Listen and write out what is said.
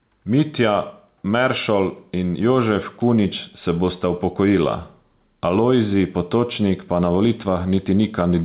Mitja Meršol in Jožef Kunič se bosta upokojila, Alojzij Potočnik pa na volitvah niti ni